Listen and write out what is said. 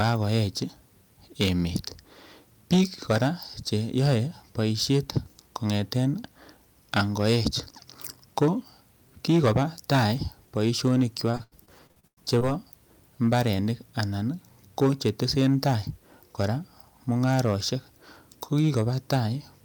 kakoech emet. Biik koraa che yoe boishet kongeten ango ech ko kikoba taa boisionikwak chebo mbarenik anan ii ko che tesentai mungaroshek ko kikoba taa